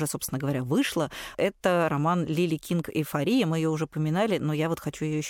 собственно говоря, вышла. Это роман Лили Кинг «Эйфория». Мы ее уже поминали, но я вот хочу ее еще